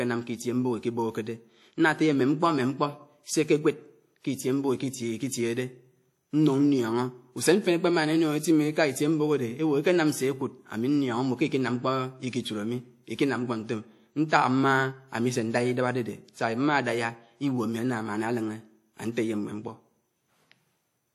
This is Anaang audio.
téyé mme. mkpó mmé mkpó sé éké gwéd k’ítíé mbògò ìkìtíé íkítíegé dé. nuñ ñíóñó ùsen mfén ékpémáná énùnó étimé étá ítíé mbògò ádé éwò ékénam sé ùkùd? ámí ñíoñó mbó kíkí námkó íkíturò mí íkinám mkpó ñtòm. ñtàk ámáá ámísé ñdáyá ídáb ádédé, sàdé mmádáyá ígwó àmí àlámáná áleñe. ántéyé mmé mkpò.